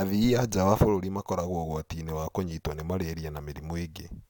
Athiia a njaa wa bũrũri makoragwo ũgwatiinĩ wa kũnyitwo nĩ malaria na mĩrimo ĩngĩ.